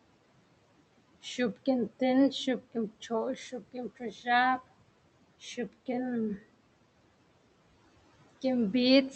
X̱ubgiꞌn tind, x̱ubgiꞌn pchoꞌx, x̱ubgiꞌn pchox x̱ab, x̱ubgiꞌn giꞌn bidz,